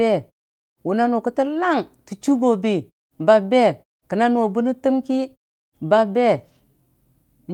be wu na nʊ kalang tə chugə bi ba be kə nanʊwa bə ne təmki ba be